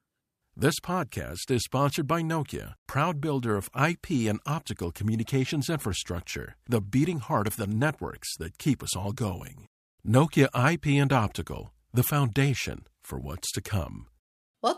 this podcast is sponsored by Nokia, proud builder of IP and optical communications infrastructure, the beating heart of the networks that keep us all going. Nokia IP and Optical, the foundation for what's to come. Welcome